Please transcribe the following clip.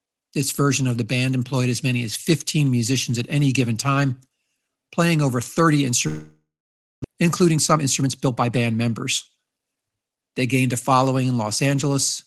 This version of the band employed as many as 15 musicians at any given time playing over 30 instruments, including some instruments built by band members. They gained a following in Los Angeles